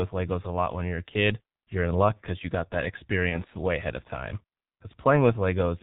with Legos a lot when you're a kid, you're in luck because you got that experience way ahead of time. Because playing with Legos